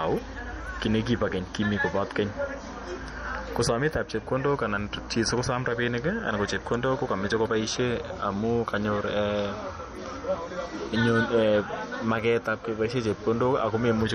Ki nepa keny, ki nepat keny. Ko samet ap chepkondok anan chi si kosam rapinik anan ko chepkondok ko ka muchi komeche kopaishe amu kanyor maket ap kepaishe chepkondok ako memuchi